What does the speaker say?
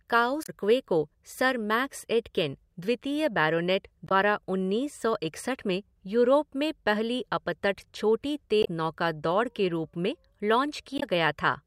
Cows Torquay को sir Max Aitken, द्वितीय baronet, द्वारा उन्नीस सौ इकसठ में यूरोप में पहली अपतट छोटी तेज़ नौका दौड़ के रूप में लॉन्च किया गया था।